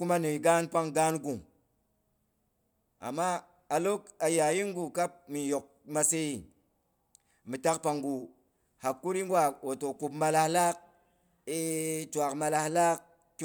kuma ne gaan pang gaan gung. Amma a lok a yayi ngu kab min yok matsay mi tak pangu hakuri ngwam wato kubmala a laak,